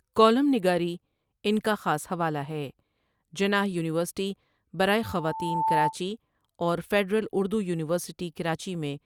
column نگاری ان کا خاص حوالہ ہے جناح یونیورسٹی برائے خواتین کراچی اور فیڈرل اردو یونیورسٹی کراچی میں